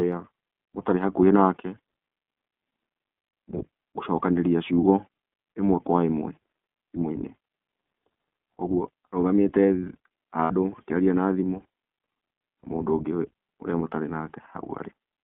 ũrĩa ũtarĩ hakuhĩ nake, gũcokanĩria ciugo ĩmwe kwa ĩmwe thimũ-inĩ. Ũguo arũgamĩte handũ akĩaria na thimũ mũndũ ũngĩ ũrĩa matarĩ nake hau arĩ.